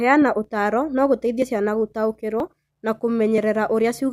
Kũheana ũtaaro no gũteithie ciana gũtaũkĩrũo na kũmenyerera ũrĩa